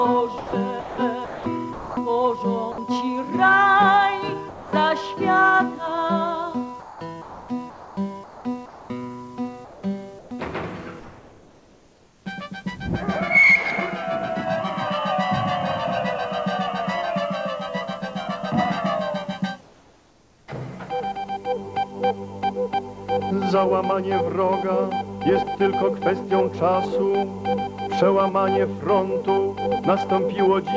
stworzą ci raj za świata. Załamanie wroga jest tylko kwestią czasu, Przełamanie frontu nastąpiło